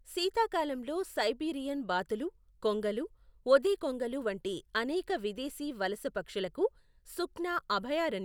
శీతాకాలంలో సైబీరియన్ బాతులు, కొంగలు, ఓదెకొంగలు వంటి అనేక విదేశీ వలస పక్షులకు సుఖ్నా అభయారణ్యం.